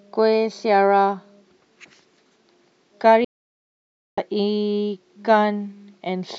Kueh Syara Kari Ikan and